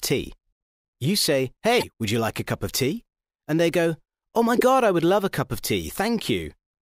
tea. You say, Hey, would you like a cup of tea? And they go, Oh my God, I would love a cup of tea, thank you.